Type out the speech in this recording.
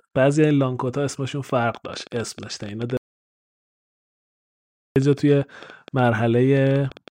بعضی این لانکوت ها اسمشون فرق داشت اسم داشتن اینا جا توی مرحله